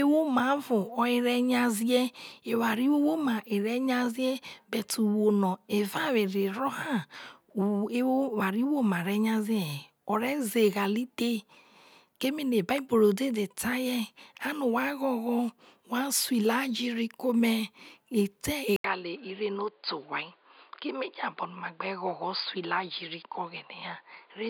ewome e re nyaze evawere gbe re ha o re ze eghale gbe keme no ebaibol dede ta ye ani wha ghogho wha so ile a jiri ke ome oghene hia re